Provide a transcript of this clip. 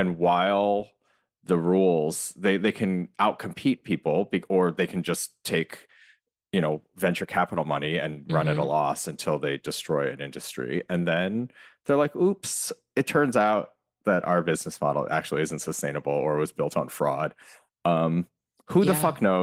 and while the rules they they can outcompete people be, or they can just take you know venture capital money and run mm-hmm. at a loss until they destroy an industry and then they're like oops it turns out that our business model actually isn't sustainable or was built on fraud um, who yeah. the fuck